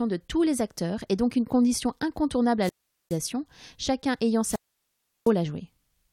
de tous les acteurs est donc une condition incontournable réalisation, chacun ayant à jouer.